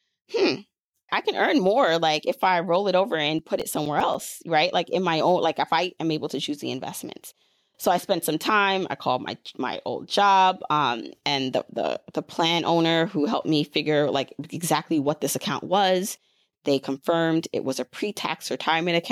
hmm, I can earn more like if I roll it over and put it somewhere else, right? Like in my own, like if I am able to choose the investments. So I spent some time. I called my my old job um, and the, the the plan owner who helped me figure like exactly what this account was. They confirmed it was a pre-tax retirement